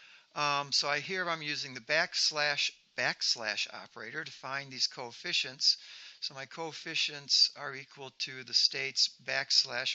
Um, so I here I'm using the backslash backslash operator to find these coefficients. So my coefficients are equal to the states backslash